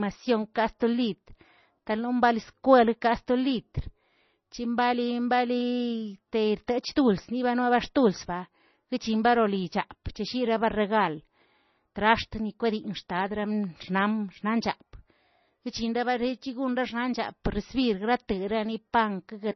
konfirmacion tas tolitr, kalon baliskwel to litr, chimbali bali iterterchduls nobaxtulsba guichinbarolichaꞌa perchishira barragal, traxt nikwedin xtadram xnan- xnanchaꞌa wichinbarradalanchaꞌa perr bir gratanae kongueꞌ